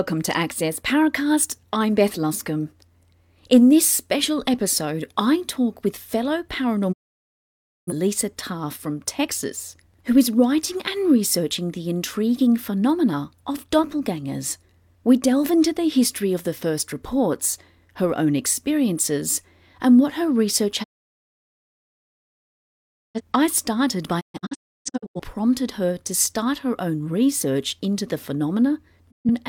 Welcome to Access Paracast. I'm Beth Luscombe. In this special episode, I talk with fellow paranormal Lisa Taafe from Texas, who is writing and researching the intriguing phenomena of doppelgangers. We delve into the history of the first reports, her own experiences, and what her research I started by asking her what prompted her to start her own research into the phenomena known